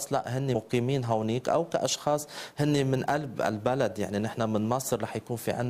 لا هن مقيمين هونيك او كاشخاص هن من قلب البلد يعني نحن من مصر رح يكون في